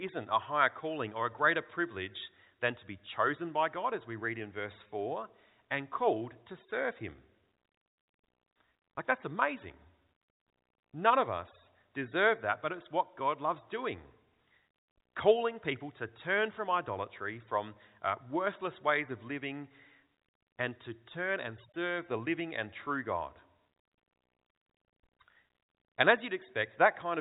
isn't a higher calling or a greater privilege than to be chosen by God, as we read in verse 4, and called to serve Him. Like, that's amazing. None of us deserve that, but it's what God loves doing calling people to turn from idolatry, from uh, worthless ways of living, and to turn and serve the living and true God. And as you'd expect, that kind